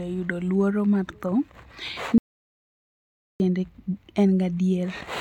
yudo luoro mar tho, tiende en gadier.